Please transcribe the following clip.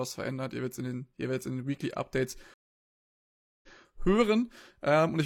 was verändert. Ihr werdet es in den Weekly Updates hören. Ähm, und ich